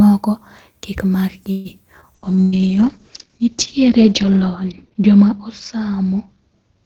moko kikmakgi. Omiyo nitiere jolony joma osamo